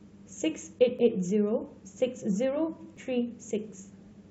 six eight eight zero six zero three six